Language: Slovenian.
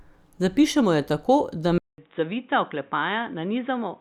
Zapišemo jo tako, da med zavita oklepaja nanizamo